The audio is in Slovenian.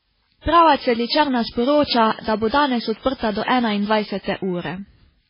Prava cvetličarna sporoča, da bo danes odprta do enaindvajsete ure.